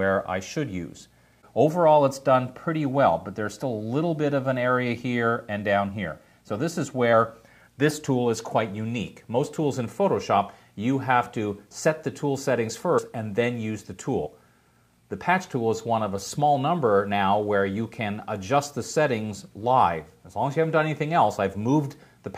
where I should use. Overall, it's done pretty well, but there's still a little bit of an area here and down here. So this is where this tool is quite unique. Most tools in Photoshop, you have to set the tool settings first and then use the tool. The patch tool is one of a small number now where you can adjust the settings live. As long as you haven't done anything else, I've moved the